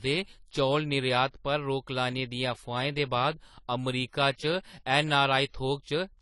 दे चौल निर्यात पर रोक लाने दियें अफवाहें दे बाद अमरीका च ऐन्नआरआई थोक च